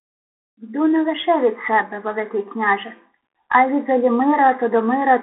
— Йду не лише від себе, Великий княже, а й від Велімира, Тодомира